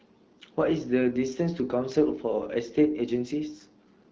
What IS The distance to Council For Estate Agencies